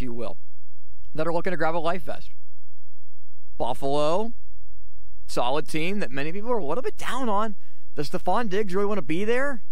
you will, that are looking to grab a life vest. Buffalo, solid team that many people are a little bit down on. Does Stefon Diggs really want to be there?